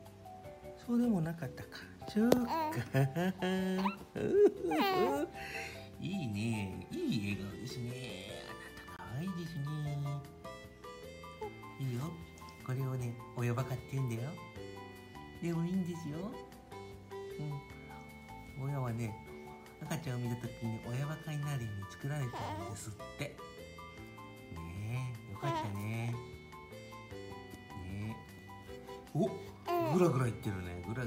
そうでもなかったかそっかいいねいい笑顔ですねあないいですねいいよこれをね親バカって言うんだよでもいいんですようん親はね赤ちゃんを見た時に親バカになるように作られたんですって。かったねねおぐらぐらいってるねぐら